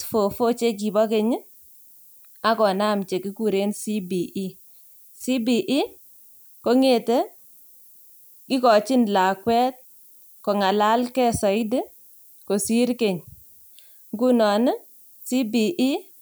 four four chegibo keny iih ak konaam chegiguree Competency Based Education, Competency Based Education kongete igochin lakweet kongalal kee soidi kosiir keny, ngunon iih Competency Based